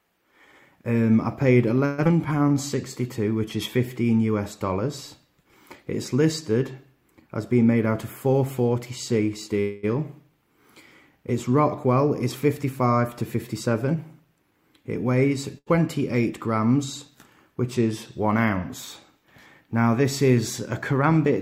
Um, I paid £11.62, which is 15 US dollars. It's listed as being made out of 440C steel. Its Rockwell is 55 to 57 it weighs 28 grams, which is one ounce. Now this is a karambit